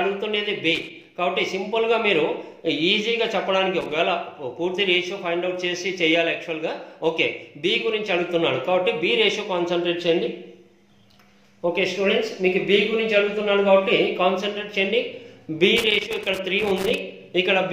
అడుగుతుండేది B కాబట్టి సింపుల్గా మీరు ఈజీగా చెప్పడానికి ఒకవేళ పూర్తి రేషియో ఫైండ్ అవుట్ చేసి చేయాలి యాక్చువల్గా ఓకే బి గురించి అడుగుతున్నాడు కాబట్టి బి రేషియో కాన్సన్ట్రేట్ చేయండి ఓకే స్టూడెంట్స్ మీకు బి గురించి అడుగుతున్నాడు కాబట్టి కాన్సన్ట్రేట్ చేయండి బి రేషియో ఇక్కడ త్రీ ఉంది ఇక్కడ